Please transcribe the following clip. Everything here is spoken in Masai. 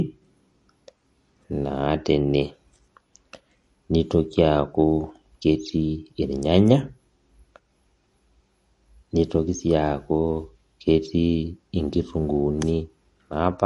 naa tene. Nitoki aku ketii irnyanya, nitoki si aku inkitunkuuni napaasha,